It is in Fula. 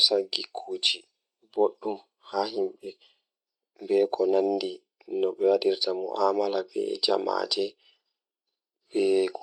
laamɗe e jeyɓe, hakke e fowru, Waɗude sabu yimɓe njifti e wuro. Ko miɗo yiɗde rewɓe waɗi